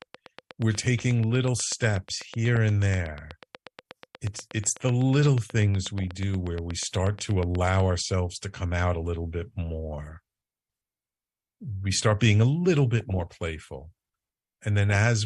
we're taking little steps here and there it's it's the little things we do where we start to allow ourselves to come out a little bit more we start being a little bit more playful and then as